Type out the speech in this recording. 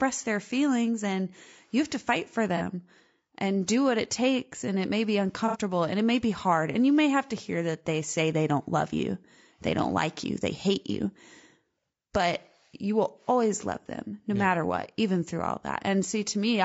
their feelings and you have to fight for them and do what it takes. And it may be uncomfortable and it may be hard. And you may have to hear that they say they don't love you, they don't like you, they hate you. But you will always love them no yeah. matter what, even through all that. And see, to me,